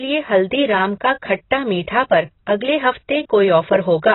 लिए हल्दीराम का खट्टा मीठा पर अगले हफ़्ते कोई ऑफ़र होगा?